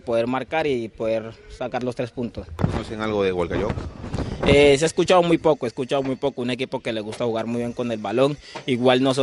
poder marcar y poder sacar los tres puntos. algo de eh, se ha escuchado muy poco, he escuchado muy poco, un equipo que le gusta jugar muy bien con el balón, igual